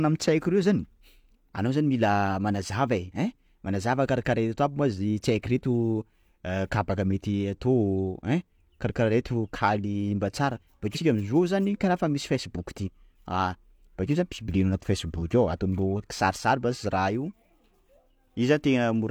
amin'ny tsaiky reo zany! Anao zany mila manazava e! ein! Manazava karakara reto aby mo- izy- tsaiky reto kabaka mety atao, ein! karakara reto kaly mba tsara, bakeo tsika amzao zany karaha efa misy facebook ity! a- bakeo zany publeo anaty facebook ao atomboy kisarisary basy raha io, io zany tena